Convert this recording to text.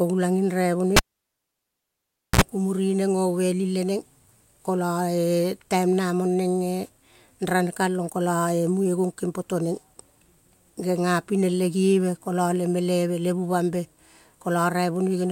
ko gulang ging raivonoi. kumuri neng, go weling le neng, kolo-eh. Taim na mong neng eh, rane kalong kolo eh, muge gong keng poto neng, genga pineng le gieve kolo le meleve, le buvang be, kolo raivonoi genong